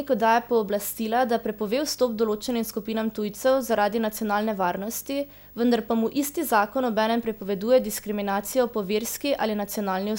daje pooblastila, da prepove vstop določenim skupinam tujcev zaradi nacionalne varnosti, vendar pa mu isti zakon obenem prepoveduje diskriminacijo po verski ali nacionalni